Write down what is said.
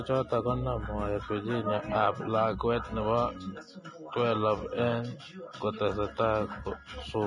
choto konam moet Virginia ab lakwet nebo 12, eng kotesetai